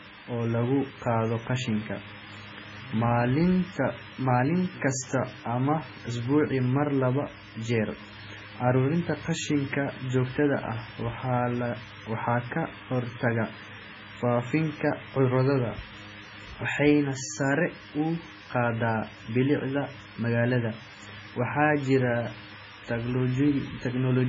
oo lagu qaado qashinka maalin kasta ama usbuucii mar laba jeer. Ururinta qashinka joogtada ah waxay ka hortagtaa faafitaanka cudurrada waxayna sare u qaaddaa bilicda magaalada. Waxaa jira teknoolojiyad